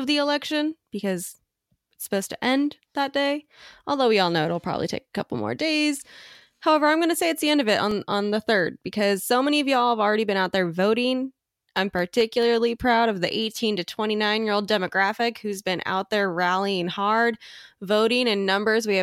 the election, because it's supposed to end that day. Although we all know it'll probably take a couple more days. However, I'm going to say it's the end of it on, on the 3rd, because so many of y'all have already been out there voting I'm particularly proud of the 18 to 29 year old demographic who's been out there rallying hard, voting in numbers we